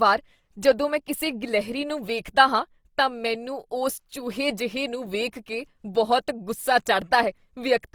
ਵਾਰ ਜਦੋਂ ਮੈਂ ਕਿਸੇ ਗਿਲਹਰੀ ਨੂੰ ਵੇਖਦਾ ਹਾਂ, ਤਾਂ ਮੈਨੂੰ ਉਸ ਚੂਹੇ ਜਿਹੇ ਨੂੰ ਵੇਖ ਕੇ ਬਹੁਤ ਗੁੱਸਾ ਚੜ੍ਹਦਾ ਹੈ ਵਿਅਕਤੀ